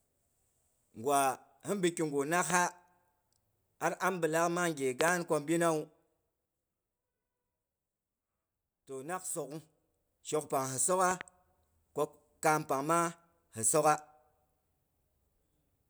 Ngwa, hinbi ki gu nak har ambi laak nang ghe gaan ko bina wu, toh nak sogh shok pang hi sogha, ko kaam pang ma hi sogha.